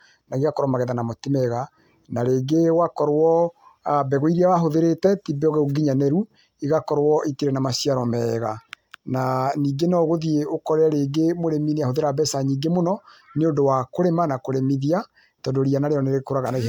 na igakorwo magetha namo ti mega. Na rĩngĩ gũgakorwo mbegũ iria wahũthĩrĩte ti mbegũ nginyanĩru, igakorwo itirĩ na maciaro meega. Na, ningĩ no ũgũthiĩ ũkore rĩngĩ mũrĩmi nĩahũthĩra mbeca nyingĩ mũno, niũndũ wa kũrĩma na kũrĩmithia, tondũ ria narĩo nĩrĩkũraga naihenya